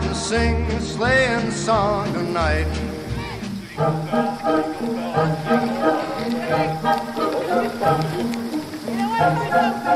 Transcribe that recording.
and sing a sleighing song tonight.